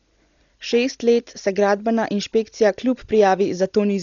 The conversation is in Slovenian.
Šest let se gradbena inšpekcija, kljub prijavi, za to ni